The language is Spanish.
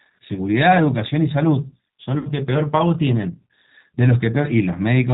Seguridad, educación y salud son que peor pago tienen. De los que peor, y los médicos